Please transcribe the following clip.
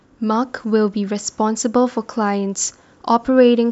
Mark will be responsible for clients operating